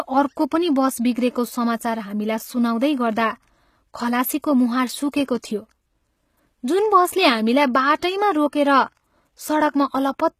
अर्को पनि बस बिग्रेको समाचार हामीलाई सुनाउँदै गर्दा खलासीको मुहार सुकेको थियो, जुन बसले हामीलाई बाटैमा रोकेर सडकमा अलपत्र